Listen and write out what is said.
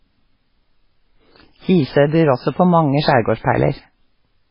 Hisøy byr også på mange skjærgårdsperler.